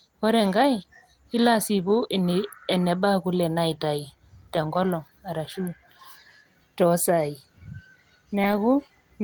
Ore enkai, ilo aasipu enebaa kule naitayu te enkolong' arashu too isaai neaku